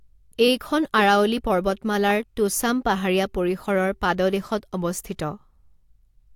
এইখন আৰাৱলী পৰ্বতমালাৰ তোছাম পাহাৰীয়া পৰিসৰৰ পাদদেশত অৱস্থিত।